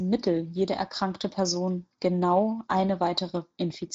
im Mittel jede erkrankte Person "genau" eine weitere infiziert.